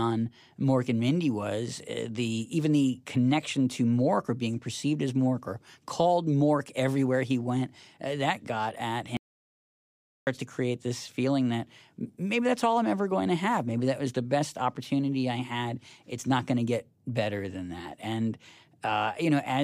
Mork and Mindy was. Uh, the even the connection to Mork or being perceived as Mork or called Mork everywhere he went, uh, that got at him, starts to create this feeling that maybe that's all I'm ever going to have. Maybe that was the best opportunity I had. It's not going to get better than that, and uh, you know, as